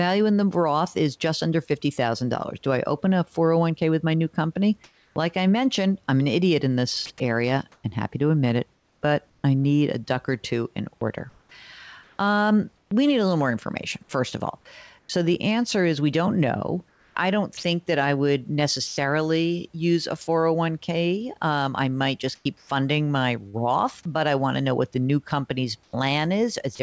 value in the Roth is just under $50,000. Do I open a 401k with my new company? Like I mentioned, I'm an idiot in this area and happy to admit it, but I need a duck or two in order. Um, we need a little more information, first of all. So the answer is we don't know. I don't think that I would necessarily use a 401k. Um, I might just keep funding my Roth, but I want to know what the new company's plan is. Is